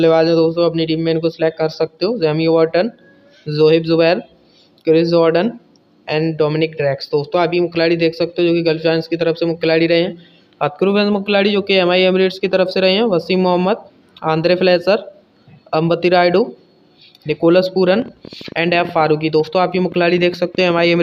बल्लेबाज हैं दोस्तों अपनी टीम में इनको सेलेक्ट कर सकते हो Jamie Overton Zohaib Zubair Chris Jordan and Dominic Drakes तो दोस्तों आप ये मुखिलाड़ी देख सकते हो जो कि गल्फ जाइंस की तरफ से मुखिलाड़ी रहे हैं अतकरूबेंस मुखिलाड़ी जो कि एम आई एमरेट्स की तरफ से रहे हैं Waseem Muhammad Andre Fletcher Ambati Rayudu Nicholas Pooran and F Farooqi दोस्तों आप ये मुखिलाड़ी देख सकते हो एम आई